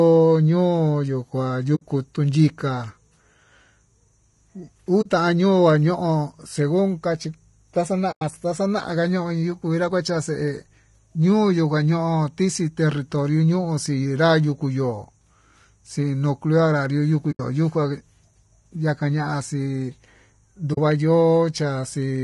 yo'ó ñuu yukua yuku tuin, yika uta ñoo nguaño segun kachi taxana taxana ngañoin nakuinra yuka xee ñuu yukua ño'ó ixii territorio ñuu xinrá yuku ño'o xiñokunrá nru yuku ño'o kuenrá ñakañaxii ndugua yo'ó yachí